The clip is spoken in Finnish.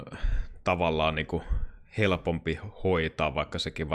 tavallaan niin kuin helpompi hoitaa, vaikka sekin